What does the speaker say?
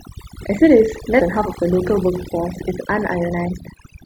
as it is less than half of the local workforce is unionised